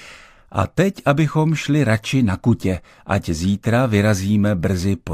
A teď, abychom šli radši na kutě, ať zítra vyrazíme brzy po